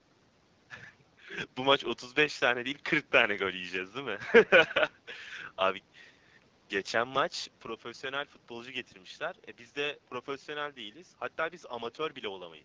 Bu maç 35 tane değil 40 tane gol yiyeceğiz değil mi? Abi geçen maç profesyonel futbolcu getirmişler. E, biz de profesyonel değiliz. Hatta biz amatör bile olamayız.